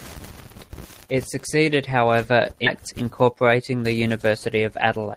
It succeeded, however, in act incorporating the University of Adelaide.